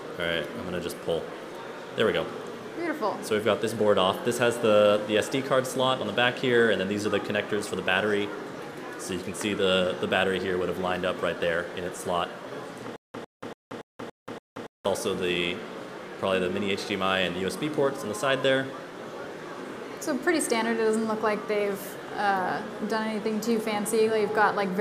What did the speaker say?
All right, I'm going to just pull. There we go. Beautiful. So we've got this board off. This has the, the SD card slot on the back here, and then these are the connectors for the battery. So you can see the, the battery here would have lined up right there in its slot. also the probably the mini HDMI and USB ports on the side there. So pretty standard. It doesn't look like they've uh, done anything too fancy. They've got like